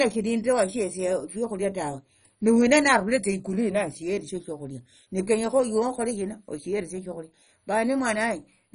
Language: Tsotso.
nolashilindire washiheresia shokhulia ni wina naruletsa hikulu iyi nashiheresie shokhulia nikenyekha iwo okhole shina oshiheresie shokhulia vane mwana wanje